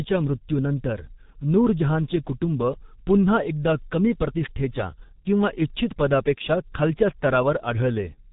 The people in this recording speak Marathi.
मृत्यूनंतर, नूर जहानचे कुटुंब पुन्हा एकदा कमी प्रतिष्ठेच्या किंवा इच्छित पदापेक्षा खालच्या स्तरावर आढळले.